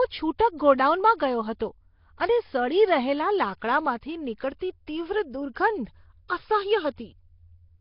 હું છૂટક ગોડાઉનમાં ગયો હતો અને સડી રહેલા લાકડામાંથી નીકળતી તીવ્ર દુર્ગંધ અસહ્ય હતી.